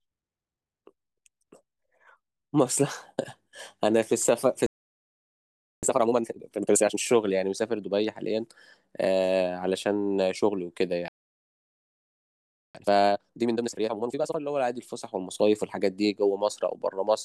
ما اصل انا في السفر في السفر عموما في- بس عشان الشغل يعني مسافر دبي حاليا آه علشان شغلي وكده يعني ف دي من ضمن السفريات عموما وفي بقى السفر اللي هو العادي الفسح والمصايف والحاجات دي جوه مصر او بره مصر